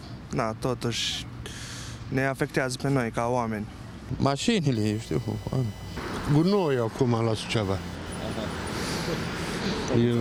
na, totuși ne afectează pe noi ca oameni. Mașinile, eu știu. Gunoi acum la Suceava. E o